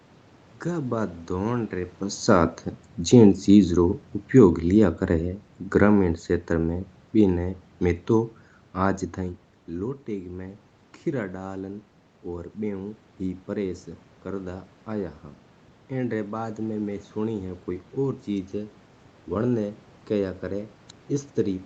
गाबा धुवण री पीछत जिण चीज़ रो उपयोग लेवा हा ग््रामिण क्षेत्र में माई तो आज ताई लोटा में खेरा डालण ही प्रेस करर देवा हा। एणरा बाद में सुनी है कि कोई और चीज़ भी आवना दुग्ग गी है। वण ना किया करा है एश्त्री